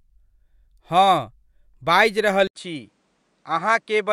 हंँ, बाजि रहल छी, अहाँ केे